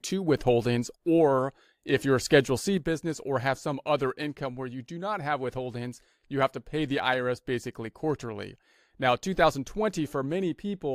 2 withholdings, or if you're a Schedule C business or have some other income where you do not have withholdings, you have to pay the IRS basically quarterly. Now, 2020 for many people